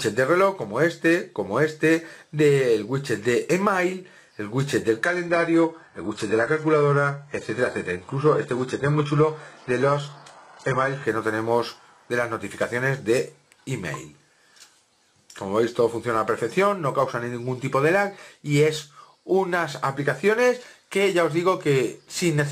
widgets de reloj, como este, como este, del widget de email, el widget del calendario, el widget de la calculadora, etcétera, etcétera. Incluso este widget que es muy chulo de los emails que no tenemos de las notificaciones de email. Como veis, todo funciona a perfección, no causa ningún tipo de lag y es unas aplicaciones que ya os digo que sin